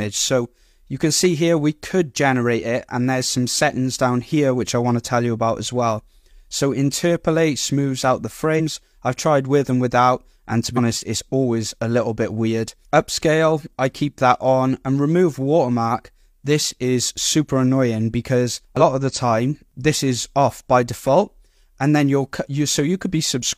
image. So you can see here we could generate it and there's some settings down here which I want to tell you about as well. So interpolate smooths out the frames. I've tried with and without and to honest it's always a little bit weird. Upscale, I keep that on and remove watermark. This is super annoying because lot of the time this is off by default and then you'll you so you could be subscribed